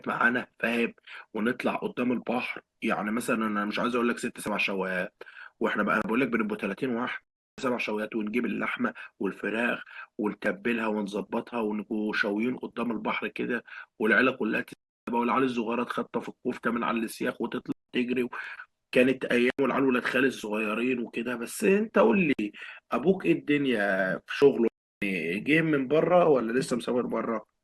معانا فاهم ونطلع قدام البحر يعني مثلا انا مش عايز اقول لك ست سبع شوايات واحنا بقى انا بقول لك بنبقى 30 واحد سبع شوايات ونجيب اللحمه والفراخ ونتبلها ونظبطها ونبقوا شاويين قدام البحر كده والعيله كلها تستنى بقى والعيال الصغيره تخطف الكفته من على السياخ وتطلع تجري كانت ايام والعيال ولاد خالي الصغيرين وكده بس انت قول لي ابوك ايه الدنيا في شغله يعني جه من بره ولا لسه مسافر بره